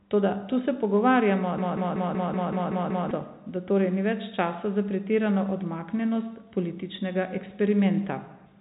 Toda tu se pogovarjamo, da torej ni več časa za pretirano odmaknjenost političnega eksperimenta.